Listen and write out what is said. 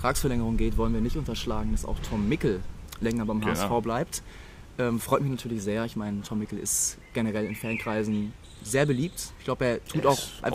Vertragsverlängerung geht, wollen wir nicht unterschlagen, dass auch Tom Mickel länger beim genau. HSV bleibt. Ähm, freut mich natürlich sehr. Ich meine, Tom Mickel ist generell in Fankreisen sehr beliebt. Ich glaube, er tut er auch einfach.